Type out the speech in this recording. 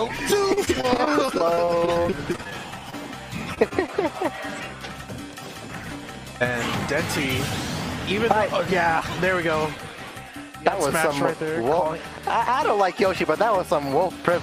too slow. slow. and Denti, even. Oh, yeah, there we go. That was some right there. Wolf. I, I, don't like Yoshi, but that was some wolf